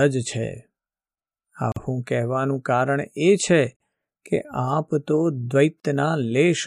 જ છે આ હું કહેવાનું કારણ એ છે કે આપ તો દ્વૈતના લેશ